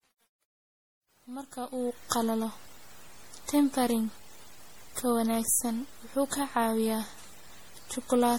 tempering wuxuu ka cawiya in chukulatada